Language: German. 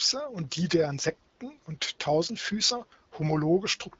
und die der Insekten und Tausendfüßer homologe